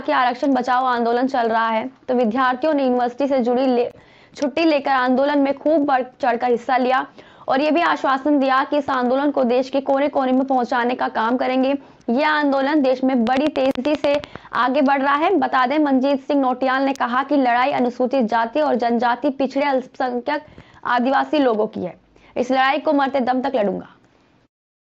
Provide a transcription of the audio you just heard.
कि आरक्षण बचाओ आंदोलन चल रहा है तो विद्यार्थियों ने यूनिवर्सिटी से जुड़ी ले, छुट्टी लेकर आंदोलन में खूब बढ़ चढ़कर हिस्सा लिया और ये भी आश्वासन दिया कि इस आंदोलन को देश के कोने कोने में पहुंचाने का काम करेंगे यह आंदोलन देश में बड़ी तेजी से आगे बढ़ रहा है बता दें मनजीत सिंह नोटियाल ने कहा कि लड़ाई अनुसूचित जाति और जनजाति पिछड़े अल्पसंख्यक आदिवासी लोगों की है इस लड़ाई को मरते दम तक लड़ूंगा